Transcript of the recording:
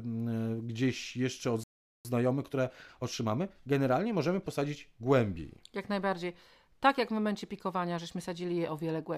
mm, gdzieś jeszcze od znajomych, które otrzymamy, generalnie możemy posadzić głębiej. Jak najbardziej. Tak jak w momencie pikowania, żeśmy sadzili je o wiele